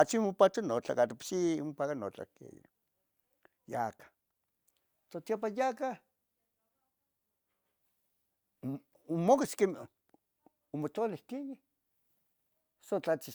cachi omopacho notlan cadopxi ompacah notlan quin. Yacah, totiopayaca mm, onmoquitz quemoh, onmotolih ihquiyen son